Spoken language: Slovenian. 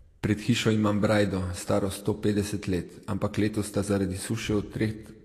Pred hišo imam brajdo, staro sto petdeset let, ampak letos sta zaradi suše od treh